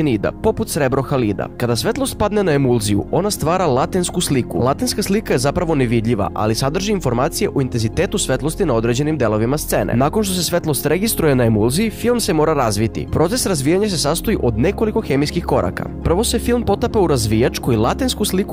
halogenida, poput srebrohalida. Kada svetlost padne na emulziju, ona stvara latensku sliku. Latenska slika je zapravo nevidljiva, ali sadrži informacije o intenzitetu svetlosti na određenim delovima scene. Nakon što se svetlost registruje na emulziji, film se mora razviti. Proces razvijanja se sastoji od nekoliko hemijskih koraka. Prvo se film potapa u razvijač koji latensku sliku